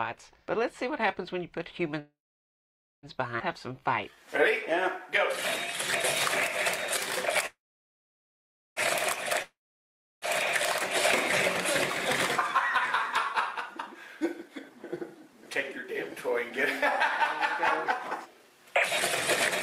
robots. But let's see what happens when you put humans behind have some fight. Ready? Yeah, go.